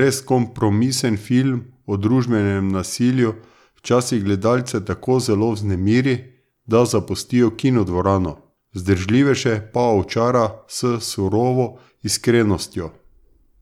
Brezkompromisen film o družbenem nasilju včasih gledalce tako zelo vznemiri, da zapustijo kinodvorano, vzdržljivejše pa očara s surovo iskrenostjo.